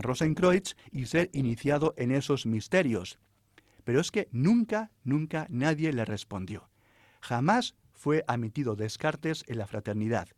Rosenkreuz y ser iniciado en esos misterios. Pero es que nunca, nunca nadie le respondió. Jamás fue admitido Descartes en la fraternidad.